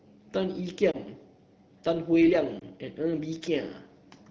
Tan Ean Kiam Tan Howe Liang and Ng Bee Kia